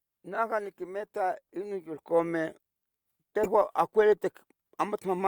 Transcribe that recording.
neja niquimeta inon yolcameh tejuan amo